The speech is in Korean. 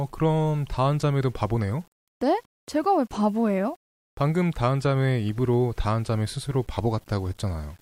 그럼 다한자매도 바보네요? 네? 제가 왜 바보예요? 방금 다한자매의 입으로 다한자매 스스로 바보 같다고 했잖아요.